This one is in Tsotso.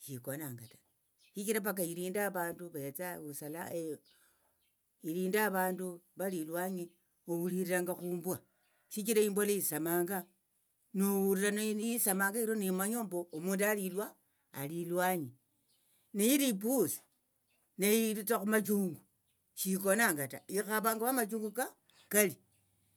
shikonanga ta shichira paka ilinde avandu vetse ilinde avandu vali ilwanyi ohuliraanga khumbwa shichira imbwa lisamanga nohulira niisamanga irio nimanya ombu omundu ali ilwanyi nili ipusi neyo ilitsa khumachungu shikonanaga ta ikhavanga wamachungu kali